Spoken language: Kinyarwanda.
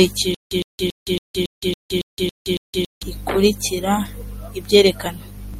hakurikijwe ikurikira ibyerekana